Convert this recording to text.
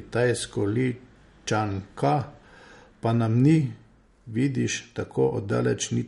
kitajsko Li Čan Ka, pa nam ni, vidiš, tako od daleč